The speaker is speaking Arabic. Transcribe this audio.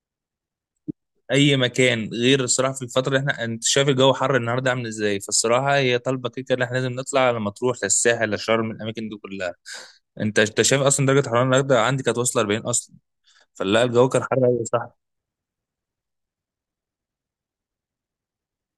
اي مكان غير الصراحه في الفتره اللي احنا انت شايف الجو حر النهارده عامل ازاي فالصراحه هي طالبه كده كده ان احنا لازم نطلع لما تروح للساحل لشرم الاماكن دي كلها انت انت شايف اصلا درجه حراره الغداء عندي كانت واصله 40 اصلا فلا الجو كان حر قوي صح